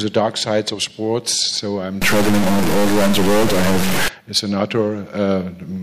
the dark sides of sports. So I'm traveling all, all around the world. I have a Senator uh,